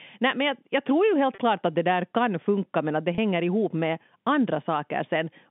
Nej, men jag, jag, tror ju helt klart att det där kan funka men att det hänger ihop med andra saker sen.